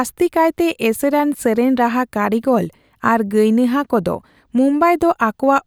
ᱡᱟᱹᱥᱛᱤᱠᱟᱭᱛᱮ ᱮᱥᱮᱨᱟᱱ ᱥᱮᱨᱮᱧ ᱨᱟᱦᱟ ᱠᱟᱹᱨᱤᱜᱚᱞ ᱟᱨ ᱜᱟᱭᱱᱟᱦᱟ ᱠᱚᱫᱚ ᱢᱩᱢᱵᱟᱹᱭ ᱫᱚ ᱟᱠᱚᱣᱟᱜ